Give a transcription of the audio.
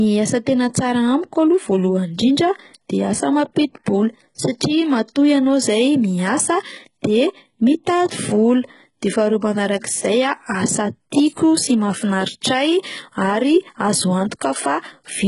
asa tena tsara amiko aloha voalohany indrindra de asa mampidi-bola satria matoa ianao zay miasa de mitady vola, de faharoa manarak'izay a asa tiako sy mahafinaritra ahy ary azo antoka fa